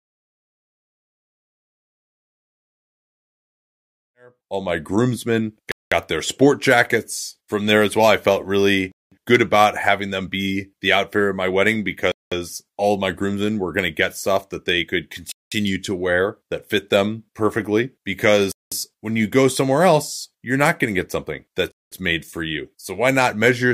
Indochino. They were the official outfitter of my wedding. I got my tux from there. All my groomsmen got their sport jackets from there as well. I felt really good about having them be the outfitter of my wedding because all my groomsmen were going to get stuff that they could continue to wear that fit them perfectly. Because when you go somewhere else, you're not going to get something that's made for you. So why not measure